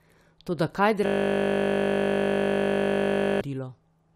Toda kaj zgodilo?